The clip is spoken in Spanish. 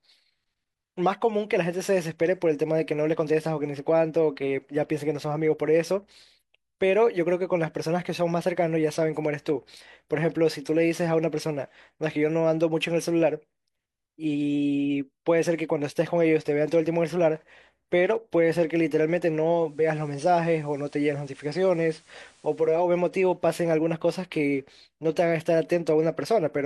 más común que la gente se desespere por el tema de que no le contestas o que ni sé cuánto, o que ya piensen que no somos amigos por eso. Pero yo creo que con las personas que son más cercanos ya saben cómo eres tú. Por ejemplo, si tú le dices a una persona, no es que yo no ando mucho en el celular, y puede ser que cuando estés con ellos te vean todo el tiempo en el celular, pero puede ser que literalmente no veas los mensajes o no te lleguen las notificaciones, o por algún motivo pasen algunas cosas que no te hagan estar atento a una persona,